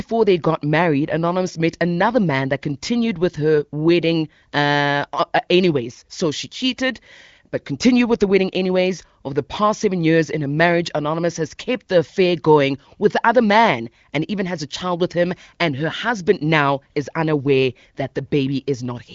before they got married, Anonymous met another man that continued with her wedding, uh, uh, uh, anyways. So she cheated but continued with the wedding anyways. Over the past seven years in her marriage, Anonymous has kept the affair going with the other man and even has a child with him, and her husband now is unaware that the baby is not